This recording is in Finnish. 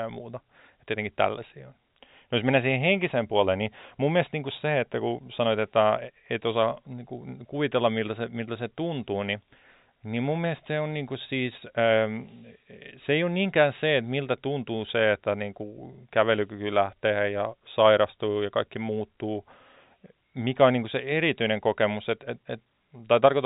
ja muuta. Ja tietenkin tällaisia on. No jos mennään siihen henkiseen puoleen, niin mun mielestä niin kuin se, että kun sanoit, että et osaa niin kuin kuvitella, miltä se, miltä se tuntuu, niin niin mun mielestä se on niin kuin siis, ähm, se ei ole niinkään se, että miltä tuntuu se, että niin kuin kävelykyky lähtee ja sairastuu ja kaikki muuttuu, mikä on niin kuin se erityinen kokemus. Et, et, et, tai tarkoitan